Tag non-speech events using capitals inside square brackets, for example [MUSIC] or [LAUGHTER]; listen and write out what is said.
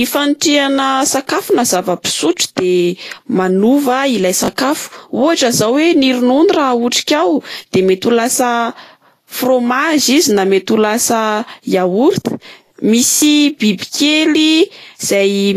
fanotrehana sakafo na zava-pisotro de manova ilay sakafo. Ohatra zao oe ny ronono raha aotrikao de mety ho lasa [HESITATION] fromage izy na mety ho lasa [HESITATION] yaourt. Misy bibikely [HESITATION] izay